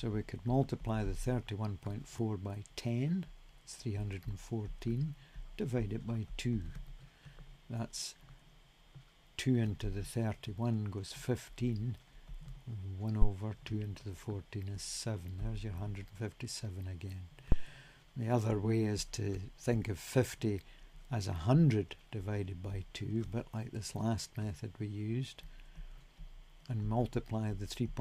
So we could multiply the 31.4 by 10, it's 314, divide it by 2. That's 2 into the 31 goes 15, 1 over 2 into the 14 is 7. There's your 157 again. The other way is to think of 50 as 100 divided by 2, but like this last method we used, and multiply the